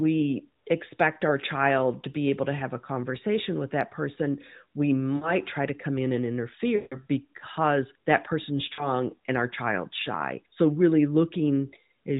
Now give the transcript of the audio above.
we expect our child to be able to have a conversation with that person, we might try to come in and interfere because that person's strong and our child's shy. So really looking as